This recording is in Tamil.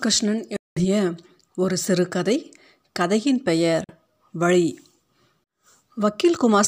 ராமகிருஷ்ணன் ஒரு சிறுகதை கதையின் பெயர் வழி வக்கீல் குமாஸ்தா